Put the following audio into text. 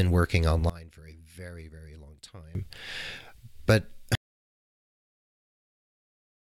been working online for a very, very long time. But